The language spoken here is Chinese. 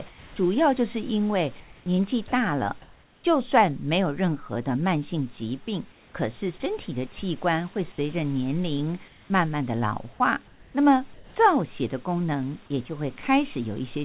主要就是因为年纪大了，就算没有任何的慢性疾病，可是身体的器官会随着年龄慢慢的老化，那么。造血的功能也就会开始有一些